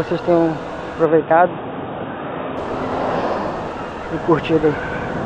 vocês tenham aproveitado e curtido.